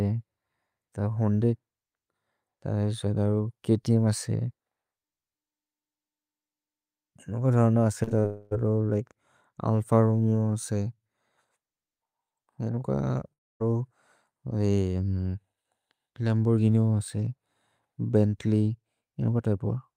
तबिśअत् होन्द, तबिśअत् तबिśअत् क्त्म् असे, तबिśअत् तबिśअत् अल्फ रोमेओ असे, अरो लम्बोर्घिनि असे, भेन्त्लेय्,।